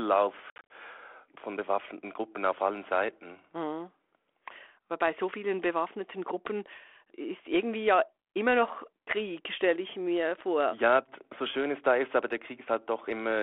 auf, von bewaffneten Gruppen auf allen Seiten. Mhm. Aber bei so vielen bewaffneten Gruppen ist irgendwie ja immer noch Krieg, stelle ich mir vor. Ja, so schön es da ist, aber der Krieg ist halt doch immer